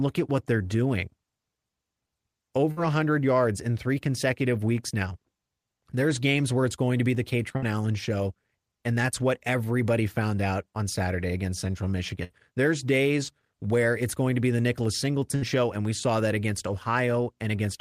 look at what they're doing. Over 100 yards in three consecutive weeks now. There's games where it's going to be the Kaytron Allen show, and that's what everybody found out on Saturday against Central Michigan. There's days where it's going to be the Nicholas Singleton show. And we saw that against Ohio and against